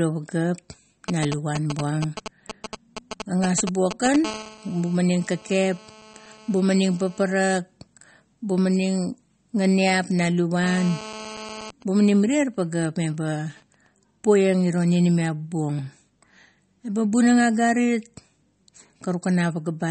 pageap na luvuan buang, gagas buong kan. ga bumaning kekep bumaning paparak, bumaning ganeap na luvuan, bumaning mirier pageap meba puiang iro ninimiap buong. Eba bunanang agarit karukan apageaba